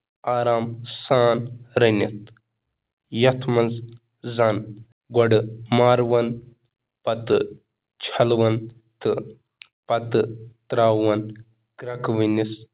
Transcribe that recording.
رنٛنٕکۍ کینٛہہ مُکمل ساروِی کھۄتہٕ سَہَل طٔریٖقہٕ چھِ، یِم چھِ اَتھ پٮ۪ٹھ منحصر زِ تۄہہِ چُھ کۄکُر کَمہِ حِصہٕ